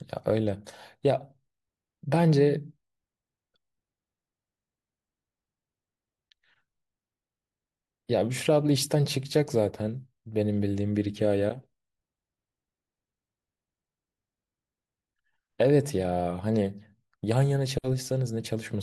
Ya öyle. Ya bence ya Büşra abla işten çıkacak zaten. Benim bildiğim bir iki aya. Evet ya hani yan yana çalışsanız ne çalışmasanız